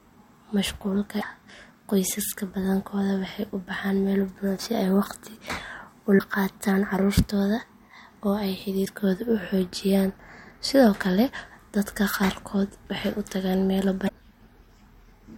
mashquulka qoysaska badankood waxay u baxaan meelo bannaan si ay waqti fiican ula qaataan carruurtooda oo ay xidhiidhkooda u xoojiyaan sidoo kale dadka qaarkood waxay u tagaan meelo